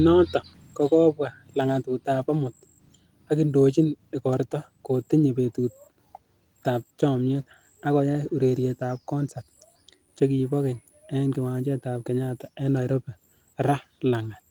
Kundinoton ko kobwa langatut ab amut, ak indoyin igorto kotinye betutab chomnyet ak koyai ureriet ak konsat chekibo keny en kiwanjetab Kenyatta en Nairobi raa langat.